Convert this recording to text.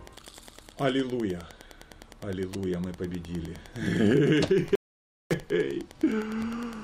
Аллилуйя! Аллилуйя, мы победили!